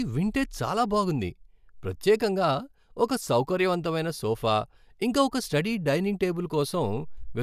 వింటే చాలా బాగుంది! ప్రత్యేకంగా ఒక సౌకర్యవంతమైన సోఫా, ఇంకా ఒక స్టడీ డైనింగ్ టేబుల్ కోసం